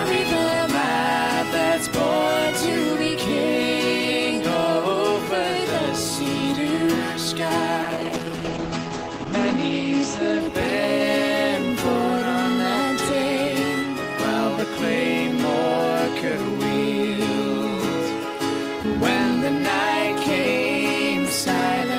Carry the lad that's born to be king.